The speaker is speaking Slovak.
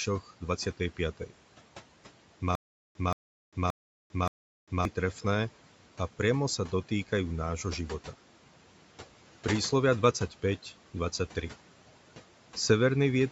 veršoch 25. Máme trefné a priamo sa dotýkajú nášho života. Príslovia 25-23 Severný vietor